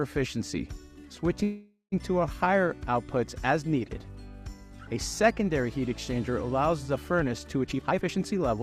efficiency, switching to a higher output as needed. A secondary heat exchanger allows the furnace to achieve high efficiency levels